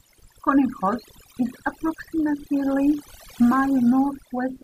Conejos is approximately a mile northwest